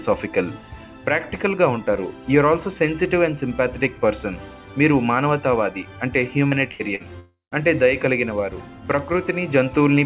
philosophical ప్రాక్టికల్గా ఉంటారు you're also sensitive and sympathetic person మీరు మానవతావాది అంటే హ్యూమనిటేరియన్ అంటే దయ కలిగిన వారు ప్రకృతిని జంతువుల్ని